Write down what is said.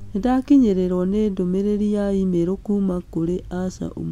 Nĩndakinyĩirũo nĩ ndũmĩrĩri ya e-mail kuuma kũrĩ Ash